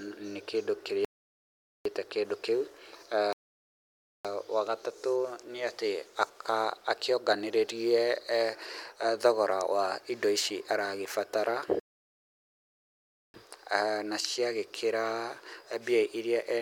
nĩ kĩndũ kĩrĩa kĩndũ kĩu, wa gatatũ nĩ atĩ akĩonganĩrĩrie thogora wa indo ici aragĩbatara, na ciagĩkĩra mbia iria e